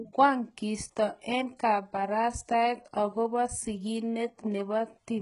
Kwang kisto eng kaparastaet agopa siginet nepo